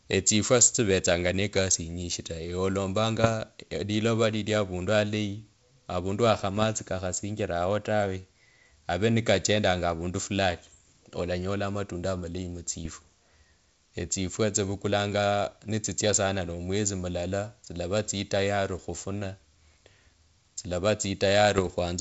Etsifwa sitsivesanga nekesa yinyishi taa. olumbange elilovo lilwo avundu avulayi avundu wakhs amatsi kakhasingilao tawe ave nikachendanga avundu flati olanyola amatunda amakeyi mutsifwa. Tsifwa tsivukulanga aa nitsitsta sana no omwesi mulala tsilava tsitayari khufuna tsilava tsitayari okhwanza